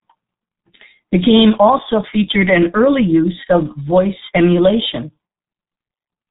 The game also featured an early use of voice emulation.